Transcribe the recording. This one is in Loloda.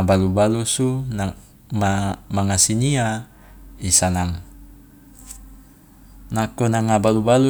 balu balusu nang ma- manga sinyia i sanang, nako nanga balu balusu